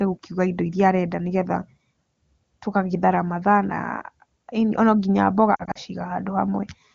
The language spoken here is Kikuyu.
gũkiuga indo iria arenda, nĩgetha tũgagĩthara mathaa, ĩni ona nginya mboga agaciiga handũ hamwe,